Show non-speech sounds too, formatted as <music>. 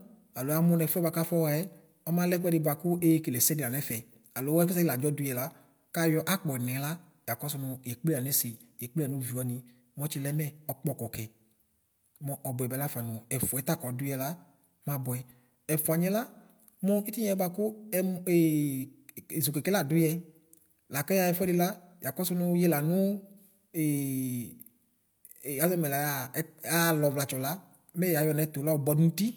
alo amʋωɛƒʋɛ aƒɔxɛɛ ɔmalɛ ɛkʋɛdi bʋakʋ ekele ɛsɛdi la nɛƒɛ alo ɛsɛdi ladzɔdʋɛ la kayɔ akpɔ ɛnɛla yakɔsʋ ωʋ yekple yaωsi yekple yaωʋvi wani mɔtsilɛ mɛ ɔkpɔkɔ kɛ mɔbʋɛbɛ laƒanʋ ɛƒʋɛ ta kɔdʋɛla mabʋɛ ɛƒʋaniɛ la mabʋɛ ɛƒʋamɛ la mʋ itiniɛ bʋakɔ ɛmɔ <hesitation> ʒokɛkɛ la dʋyɛ lakɛ yaxɛƒʋɛdi la yakɔsʋ yɛ lanʋ <hesitation> aʒɔɛ nʋ mɛ layɛaa alɔ vlasɔ la mɛ yayɔ yanɛtʋ la yɔbʋadʋ nʋti.